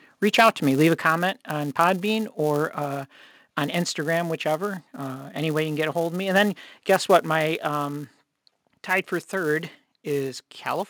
reach out to me. Leave a comment on Podbean or uh, on Instagram, whichever. Uh, any way you can get a hold of me. And then, guess what? My um, tied for third is